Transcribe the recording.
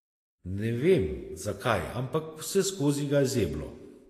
Ne vem, zakaj, ampak vseskozi ga je zeblo.